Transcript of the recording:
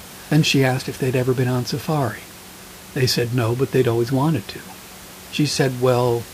Then she asked if they'd ever been on safari. They said no, but they'd always wanted to. She said, Well,